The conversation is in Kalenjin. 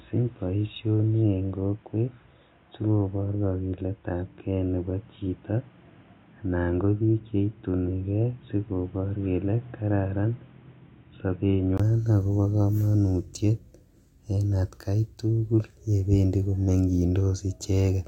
misiing boisioni en kokwet si kobor kagiletapge nepo chito anan ko piik cheitunige sikopor kele kararan sopenywan ago po kamanutiet en atkai tugul yependi komeng'yindos icheget